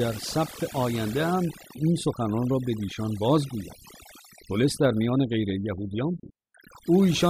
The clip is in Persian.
در سبت آینده هم این سخنان را به دیشان بازگویند پولس در میان غیر یهودیان بود او ایشان